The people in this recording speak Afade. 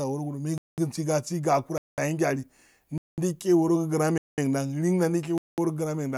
meginsi gusi gakuro yahe njali gogaromen dan